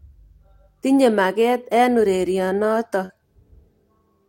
Tinye maket eng' ureryonotok.